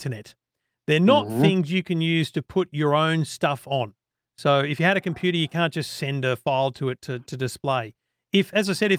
internet. They're not mm-hmm. things you can use to put your own stuff on. So if you had a computer, you can't just send a file to it to, to display. If, as I said, if